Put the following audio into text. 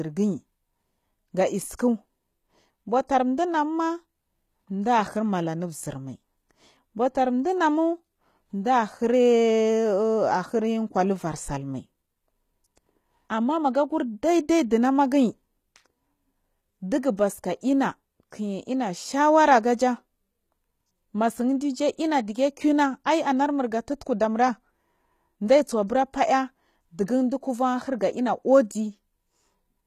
zirgi ga itsuku bakar ɗimamuma ɗahimala nuzing botar ɗinamy ɗahir kulivar salami amma mega gurden e ɗinamagi ɗigubatsika ina kiya shawaredyta matslin diyu inardiye kuna aiy anarnurgatutku damra daagisubura faya ɗigu chikuvaga ina uɗi